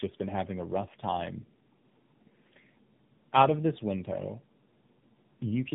just been having a rough time, out of this window, you can